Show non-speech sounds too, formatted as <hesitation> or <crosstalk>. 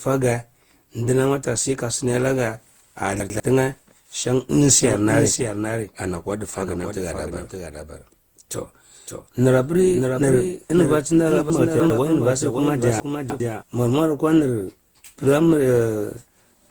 chifaga, ndinam atasi za talega ah zlar tinyeh shan eni siyar nari ani akwa difagu nam tiga baa. Toh <hesitation> nir apir… nir tira akwa university kuma diya magmur akwa nir <hesitation> mur akwa